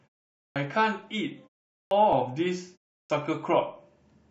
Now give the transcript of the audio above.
I can't eat all of this Sauerkraut